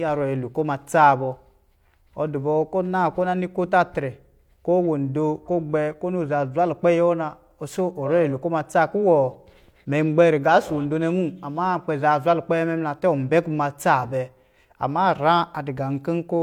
yiya rɔ nyolo kɔ̄ ɔ ma tsaa bɔ, ɔ dɔ̄ bɔ kɔ̄ ɔ naa kó ɔna ni ko atatrɛ, ko wondo kɔ̄ ɔ gbɛ kɔ̄ ɔni a zaa zwa lukpɛ ayɛ wɔ na, n sorɔ nyolo kɔ̄ wondo nɛm, ama a kpɛ zaa zuwa lukpɛ ayɛ mɛ muna tɛ̄ ɔn bɛ kɔ̄ nmatsaa bɛ? Ama nyrà adɔ̄ kɔ̄ nkɔ̄